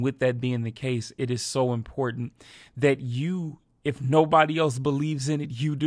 with that being the case, it is so important that you if nobody else believes in it, you